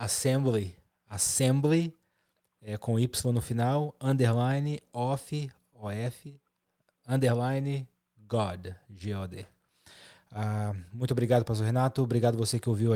assembly assembly é, com y no final underline off of underline God, G-O-D. Ah, muito obrigado, pastor Renato. Obrigado você que ouviu a